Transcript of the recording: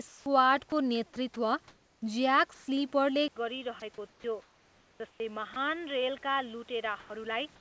स्क्वाडको नेतृत्व ज्याक स्लिपरले गरिरहेको थियो जसले महान रेलका लुटेराहरूलाई